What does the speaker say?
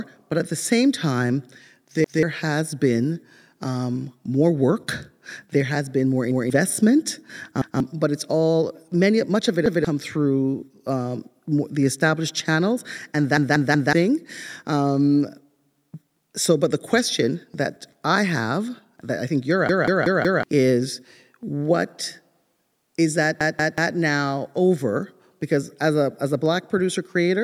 But at the same time, there has been um, more work. There has been more investment, um, but it's all many. Much of it has come through um, the established channels, and that's a good thing. Um, so, but the question that I have, that I think you're asking, is what is that is that now over? Because as a as a black producer creator,